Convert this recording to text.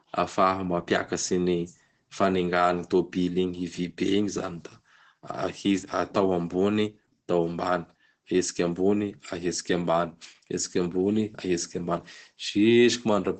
ahafaha mampiakatsy gny fanenga an' gny tôbily igny, i vy be igny izany da atao ambony, atao ambany, ahetsiky ambony, ahetsiky ambany, ahetsiky ambony, ahetsiky ambany, zisky